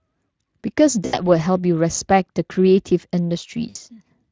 because that will help you respect the creative industries